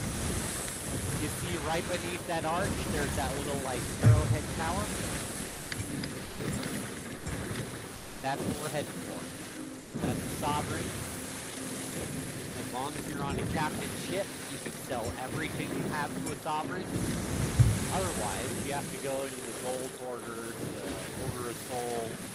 You see right beneath that arch, there's that little, like, arrowhead tower. That's what we're headed for. That's the Sovereign. As long as you're on a captain ship, you can sell everything you have to a Sovereign. Otherwise, you have to go into the gold hoarders, Universal,